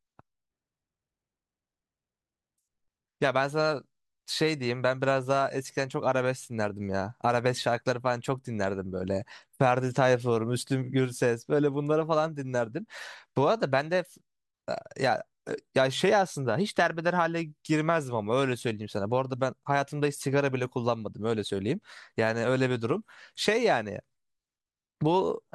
Ya ben sana şey diyeyim ben biraz daha eskiden çok arabesk dinlerdim ya. Arabesk şarkıları falan çok dinlerdim böyle. Ferdi Tayfur, Müslüm Gürses böyle bunları falan dinlerdim. Bu arada ben de ya e, ya şey aslında hiç derbeder hale girmezdim ama öyle söyleyeyim sana. Bu arada ben hayatımda hiç sigara bile kullanmadım öyle söyleyeyim. Yani öyle bir durum. Şey yani bu